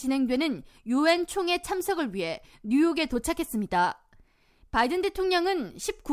진행되는 유엔 총회 참석을 위해 뉴욕에 도착했습니다. 바이든 대통령은 19일